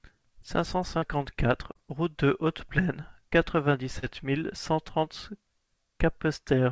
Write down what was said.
cinq cent cinquante-quatre route de Haute Plaine, quatre-vingt-dix-sept mille cent trente Capesterre-Belle-Eau